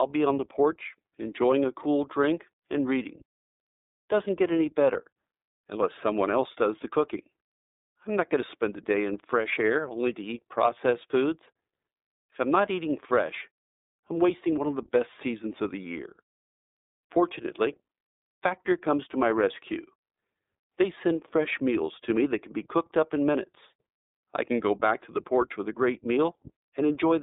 be on the porch, enjoying a cool drink and reading. Doesn't get any better unless someone else does the cooking. I'm not going to spend the day in fresh air only to eat processed foods. If I'm not eating fresh, I'm wasting one of the best seasons of the year. Fortunately, Factor comes to my rescue. They send fresh meals to me that can be cooked up in minutes. I can go back to the porch with a great meal and enjoy the